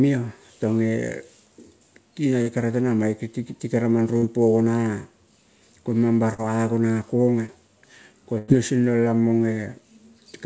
meo tong eh tie tikere mangrovi po gona ah, ko mang baro a gona kong ah, koti yo sengrong lamong eh.